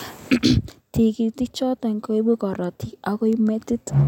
Tikitik chotok koibei karotik akoi metit.